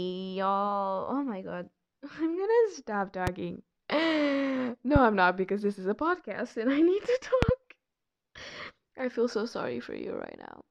we all? Oh my god. I'm gonna stop talking. No, I'm not because this is a podcast and I need to talk. I feel so sorry for you right now.